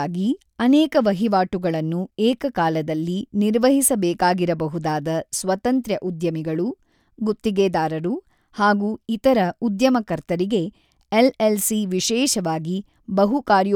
ಅನೇಕ ವಹಿವಾಟುಗಳನ್ನು ಏಕಕಾಲದಲ್ಲಿ ನಿರ್ವಹಿಸಬೇಕಾಗಿರಬಹುದಾದ ಸ್ವತಂತ್ರ್ಯ ಉದ್ಯಮಿಗಳು, ಗುತ್ತಿಗೆದಾರರು ಹಾಗೂ ಇತರ ಉದ್ಯಮಕರ್ತರಿಗೆ ಎಲ್‌ಎಲ್‌ಸಿ ವಿಶೇಷವಾಗಿ